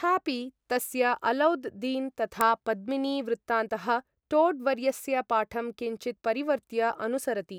तथापि, तस्य अलौद् दीन् तथा पद्मिनी वृत्तान्तः टोड् वर्यस्य पाठं किञ्चित् परिवर्त्य अनुसरति।